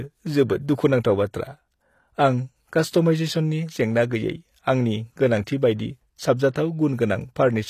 जोबोद दुखु नांथाव बाथ्रा, आं कास्टमाइजेशननि जेंना गैयै आंनि गोनांथि बायदि साबजाथाव गुनगोनां फार्निसार